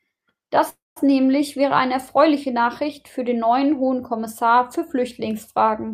Das nämlich wäre eine erfreuliche Nachricht für den neuen Hohen Kommissar für Flüchtlingsfragen.